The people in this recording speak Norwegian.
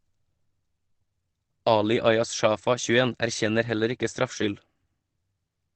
Ali Ayaz Shafa (21) erkjenner heller ikke straffskyld.